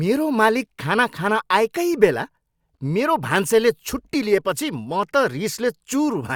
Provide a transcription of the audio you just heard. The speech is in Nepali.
मेरो मालिक खाना खान आएकै बेला मेरो भान्सेले छुट्टी लिएपछि म त रिसले चुर भएँ।